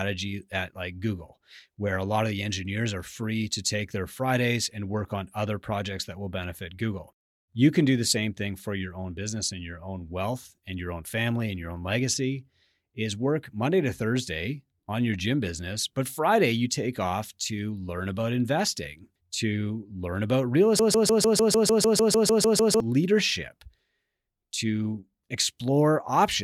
strategy at like Google, where a lot of the engineers are free to take their Fridays and work on other projects that will benefit Google. You can do the same thing for your own business and your own wealth and your own family and your own legacy is work Monday to Thursday on your gym business, but Friday you take off to learn about investing, to learn about real leadership, to explore options